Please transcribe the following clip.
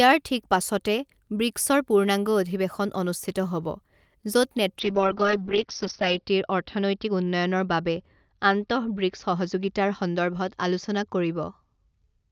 ইয়াৰ ঠিক পাছতে ব্ৰিকছৰ পূৰ্ণাংগ অধিৱেশন অনুষ্ঠিত হ'ব, য'ত নেতৃবৰ্গই ব্ৰিকছ ছ'চাইটিৰ অৰ্থনৈতিক উন্নয়নৰ বাবে আন্তঃব্ৰিকছ সহযোগিতাৰ সন্দৰ্ভত আলোচনা কৰিব।